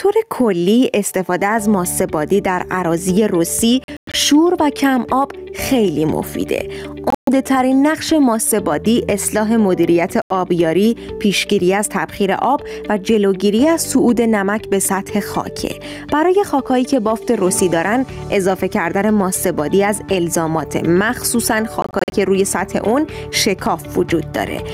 طور کلی استفاده از ماسه بادی در عراضی روسی شور و کم آب خیلی مفیده عمده ترین نقش ماسبادی اصلاح مدیریت آبیاری، پیشگیری از تبخیر آب و جلوگیری از صعود نمک به سطح خاکه. برای خاکهایی که بافت رسی دارن، اضافه کردن بادی از الزامات مخصوصا خاکهایی که روی سطح اون شکاف وجود داره.